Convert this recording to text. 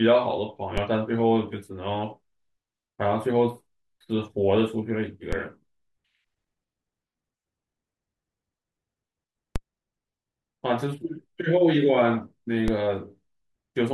较好的朋友，但最后就只能，然后最后只活着出去了一个人啊，就是最后一关那个就剩